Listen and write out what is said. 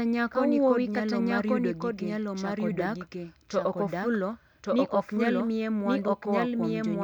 Ka wuowi kata nyako ni kod nyalo mar yudo gige chako dak to ok ofulo ni ok nyal miye